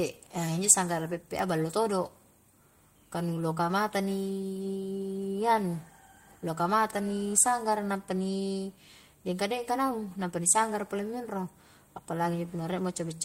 injo sanggara peppe a ballo todo, kanu loka mata ni anu, loka mata ni sanggara nampa ni dengka-dengka naung, nampa ni sanggara pole amminro, apalagi injo punna rie mo cobe-